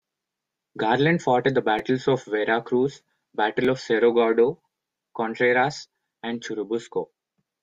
Garland fought at the battles of Veracruz, Battle of Cerro Gordo, Contreras and Churubusco.